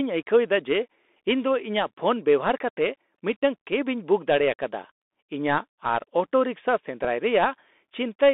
ᱟᱹᱭᱠᱟᱹᱣᱮᱫᱟ ᱡᱮ ᱤᱧ ᱫᱚ ᱤᱧᱟᱜ ᱯᱷᱳᱱ ᱵᱮᱵᱚᱦᱟᱨ ᱠᱟᱛᱮᱫ ᱢᱤᱫᱴᱟᱝ ᱠᱮᱵᱤᱧ ᱵᱩᱠ ᱫᱟᱲᱮ ᱟᱠᱟᱫᱟ ᱾ ᱤᱧᱟᱜ ᱟᱨ ᱚᱴᱳᱨᱤᱠᱥᱟ ᱥᱮᱸᱫᱨᱟᱭ ᱨᱮᱭᱟᱜ ᱪᱤᱱᱛᱟᱹᱭ